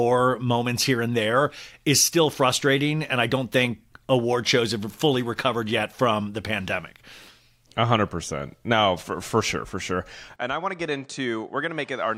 for moments here and there is still frustrating. And I don't think award shows have fully recovered yet from the pandemic. A hundred percent. No, for for sure, for sure. And I want to get into. We're gonna make it our